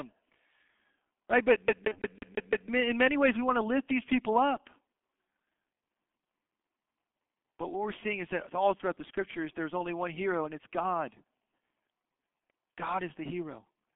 right? But in many ways, we want to lift these people up. But what we're seeing is that all throughout the scriptures, there's only one hero, and it's God. God is the hero.